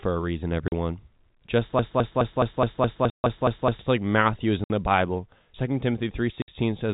for a reason, everyone. Just just like Matthew is in the Bible. 2 Timothy 3:16 says